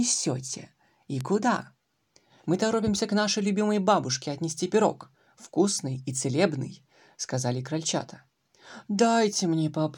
несете? И куда? Мы торопимся к нашей любимой бабушке отнести пирог вкусный и целебный», — сказали крольчата. «Дайте мне